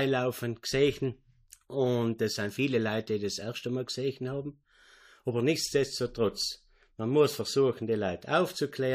freilaufend gesehen. Und es sind viele Leute, die das erste Mal gesehen haben. Aber nichtsdestotrotz, man muss versuchen, die Leute aufzuklären